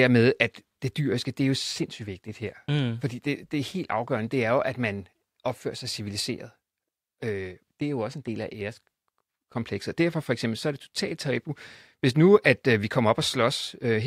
er med, at det dyriske, det er jo sindssygt vigtigt her. Mm. Fordi det, det er helt afgørende, det er jo, at man opfører sig civiliseret. Øh, det er jo også en del af æreskomplekset. Derfor for eksempel, så er det totalt tabu. Hvis nu, at øh, vi kommer op og slås øh,